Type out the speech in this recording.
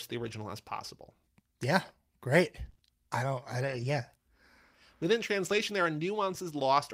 to the original as possible. Yeah, great. I don't, I don't, yeah. Within translation, there are nuances lost